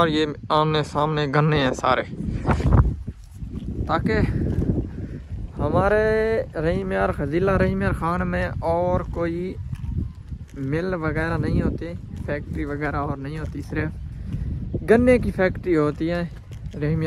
ये आमने सामने गन्ने हैं सारे ताकि हमारे रहीमयार ज़िला रहीमयार ख़ान में और कोई मिल वगैरह नहीं होती फैक्ट्री वगैरह और नहीं होती सिर्फ गन्ने की फैक्ट्री होती है रहीमर